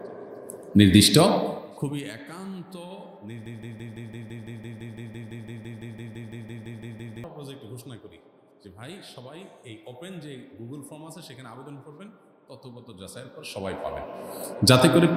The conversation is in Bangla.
নির্দিষ্ট খুবই একান্ত নির্দিষ্ট আমরা প্রজেক্টে ঘোষণা করি যে ভাই সবাই এই ওপেন যে গুগল ফর্ম আছে সেখানে আবেদন করবেন তথ্যপত্র যাচাইয়ের পর সবাই পাবেন যাতে করে